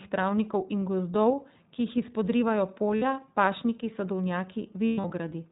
travnikov in gozdov, ki jih izpodrivajo polja, pašniki, sadovnjaki, vinogradi